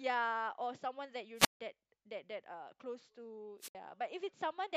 ya or someone that you that that uh close to ya but if it's someone